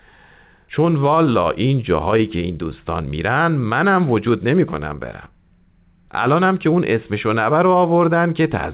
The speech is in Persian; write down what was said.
چون والا این جاهایی که این دوستان میرن منم وجود نمیکنم برم الانم که اون اسمشو نبر رو آوردن که تزریق